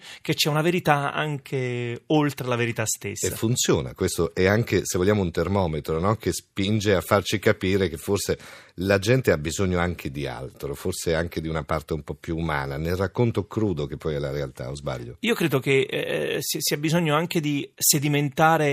che c'è una verità anche oltre la verità stessa. E funziona, questo è anche se vogliamo un termometro no? che spinge a farci capire che forse la gente ha bisogno anche di altro, forse anche di una parte un po' più più umana, nel racconto crudo che poi è la realtà, o sbaglio? Io credo che eh, si, sia bisogno anche di sedimentare